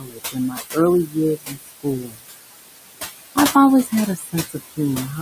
and my early years in school. I've always had a sense of humor.